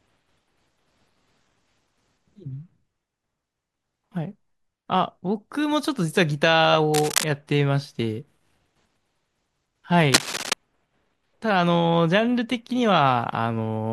いいねはい。あ、僕もちょっと実はギターをやっていまして、はい。ただ、あのージャンル的には、あの